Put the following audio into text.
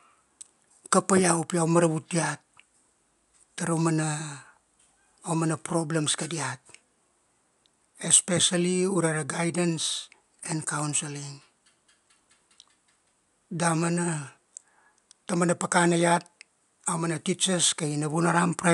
kapa iau pi iau maravut diat tara umana problems kadiat. Especially ure ra guidance and couselling. Damana taumana pakana iat, amana teachers kai Navunaram